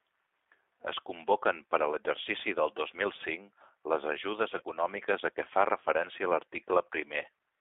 Es convoquen per a l'exercici del dos mil cinc les ajudes econòmiques a què fa referència l'article primer.